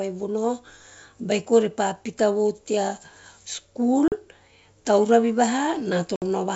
vai vanao. Beiko repa pita vo tea skul, tauravi vaha na toro nao vaha